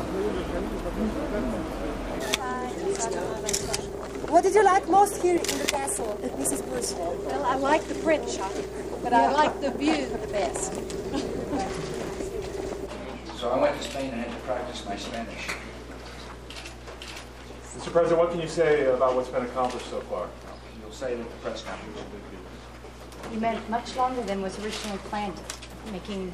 What did you like most here in the castle, Mrs. Bush? Well, I like the print shop, but yeah. I like the view the best. so I went to Spain and had to practice my Spanish. Mr. President, what can you say about what's been accomplished so far? You'll say that the press conference. You meant much longer than was originally planned, making...